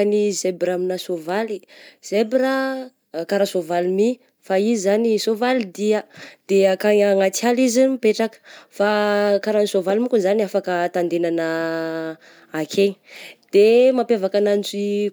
ny zebra amigna soavaly ,zebra karaha soavaky my fa izy zany soavaly dia, de akagny anaty ala izy mipetraka, fa karaha soavaly monkony zany afaka tandegnana akey, de mampiavaka ananjy